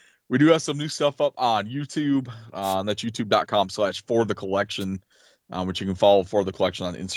we do have some new stuff up on YouTube. Uh, that's youtube.com slash for the collection, um, which you can follow for the collection on